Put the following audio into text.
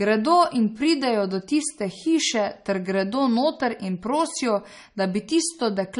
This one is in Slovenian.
Gredo in pridejo do tiste hiše ter gredo noter in prosijo, da bi tisto dekle